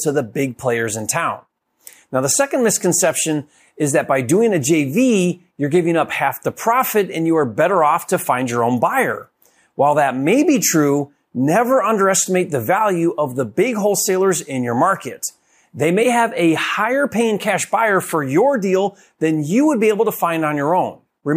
to the big players in town. Now, the second misconception is that by doing a JV, you're giving up half the profit and you are better off to find your own buyer. While that may be true, never underestimate the value of the big wholesalers in your market. They may have a higher paying cash buyer for your deal than you would be able to find on your own.